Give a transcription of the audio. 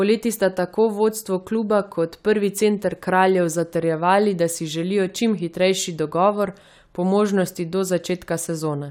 Poleti sta tako vodstvo kluba kot prvi center Kraljev zatrjevali, da si želijo čim hitrejši dogovor, po možnosti do začetka sezone.